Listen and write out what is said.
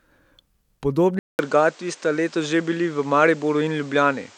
Podobni trgatvi sta letos že bili v Mariboru in Ljubljani.